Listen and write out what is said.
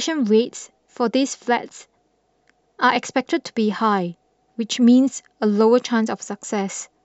rates for these flats are expected to be high which means a lower chance of success